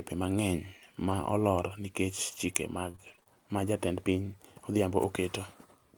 mang’eny ma olor nikech chike ma Jatend piny Odhiambo oketo.